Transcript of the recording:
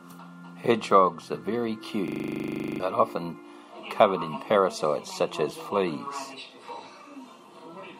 Hedgehogs are very cute but often covered in parasites such as fleas.